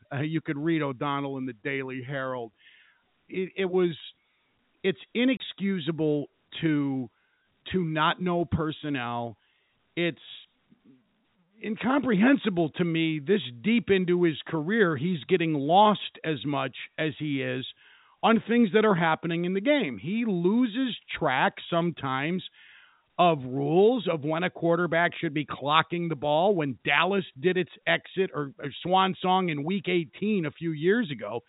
Uh, you could read O'Donnell in the Daily Herald. It, it was it's inexcusable to to not know personnel. It's incomprehensible to me this deep into his career he's getting lost as much as he is on things that are happening in the game he loses track sometimes of rules of when a quarterback should be clocking the ball when dallas did its exit or, or swan song in week 18 a few years ago